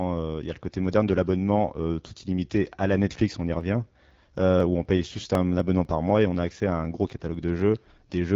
Euh, il y a le côté moderne de l'abonnement tout illimité à la Netflix, on y revient, où on paye juste un abonnement par mois et on a accès à un gros catalogue de jeux, des jeux